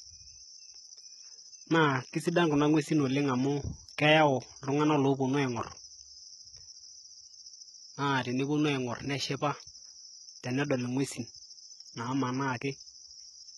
naaa kisidan kuna ng'uesin amu keyau iltung'anak oopuonu aing'or, naa tenepuonu aing; or neshipa, tenedol ing'uesin namanaa ake.